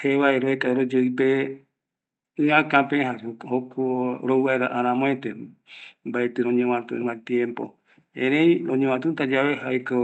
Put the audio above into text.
jevae roeka oreyeɨpe ɨakape, jare rouvaera aramoete, mbaetɨ roñovatu ɨma tiempo, erei roñovatuta yave